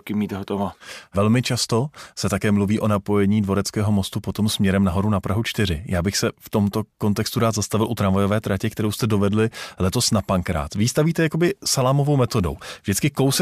roky mít hotovo. Velmi často se také mluví o napojení Dvoreckého mostu potom směrem nahoru na Prahu 4. Já bych se v tomto kontextu rád zastavil u tramvajové tratě, kterou jste dovedli letos na Pankrát. Vy jakoby salámovou metodou. Vždycky kousek,